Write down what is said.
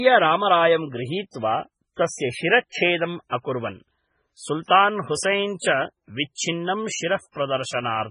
अळियरामरायं गृहीत्वा तस्य शिरच्छेदम् अकुर्वन्, सुल्तान् हुसैन् च विच्छिन्नं शिरः प्रदर्शनार्थं